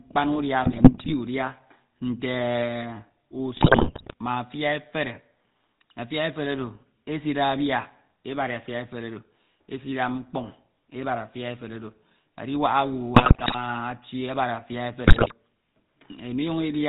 mkpan udia, mme nti udia nte usuñ ma afia etere Afia efere oro esida bia ebadi atia efere oro, esida mkpoñ ebadi afia efere oro. Adinwak owu ekama achi ebadi afia efere oro, mioryuñ idia